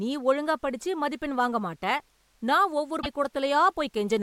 நீ ஒழுங்கா படிச்சு மதிப்பெண் வாங்க மாட்ட. நான் ஒவ்வொரு பள்ளிக்கூடத்துலயா போய் கெஞ்சணுமா?